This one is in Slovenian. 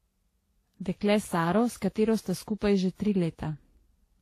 Dekle Saro, s katero sta skupaj že tri leta.